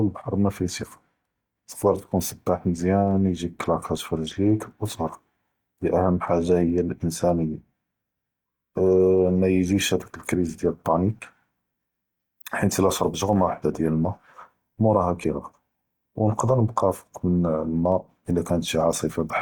אלבח’ר מאפיה ת’קה, פרזה ת’קון סבאח מזיאן יג’יק קלאקיט פרג’ליק ו צאי הד’יק אכ’תאר חאג’ה היא אלאנסן מאיג’יהש הד’אק אלקריז דיאל אלפאניק, חית אם שרב ג’ג’מה ואחד דיאל אלמא מורהה כירקד, ו נקד’רו נבקא פאלמא אם ת’קון שי אסיפה